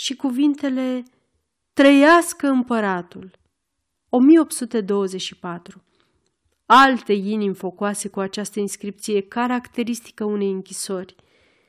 și cuvintele Trăiască împăratul! 1824 Alte inimi focoase cu această inscripție caracteristică unei închisori.